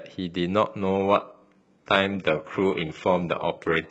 he did not know what time the crew informed the operator